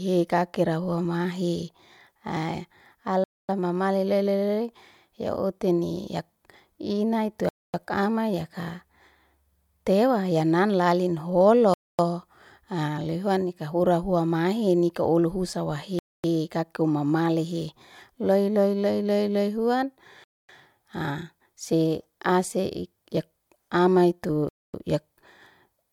hei kaki ra hua mahe a ala mamale le le le le ya oten ni yak inai tu ya amai yaka tewa ya nan lalin holo a lehuan ya kahora hua mahe ni ko'olu husa wahe kak'ke mamalehe loe loe loe loe loe huan ha se ase ik yak ama itu yak